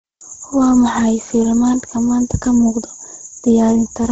maxaa filimada maanta ka muuqda tiyaatarada